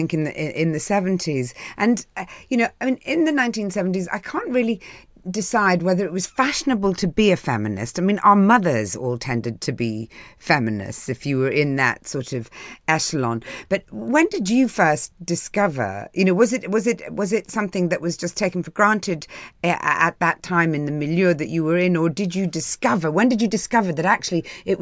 in the in the seventies, and uh, you know, I mean, in the nineteen seventies, I can't really decide whether it was fashionable to be a feminist. I mean, our mothers all tended to be feminists if you were in that sort of echelon. But when did you first discover? You know, was it was it was it something that was just taken for granted eh, at that time in the milieu that you were in, or did you discover? When did you discover that actually it